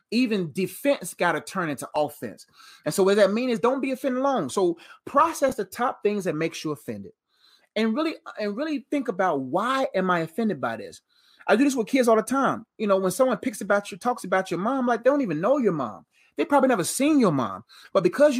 Even defense got to turn into offense. And so what that means is don't be offended long. So process the top things that makes you offended. And really, and really think about why am I offended by this? I do this with kids all the time. You know, when someone picks about you, talks about your mom, like they don't even know your mom. They probably never seen your mom. But because